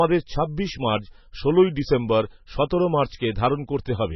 আমাদের ছাব্বিশ মার্চ, ষোল ডিসেম্বর, সতেরো মার্চকে ধারণ করতে হবে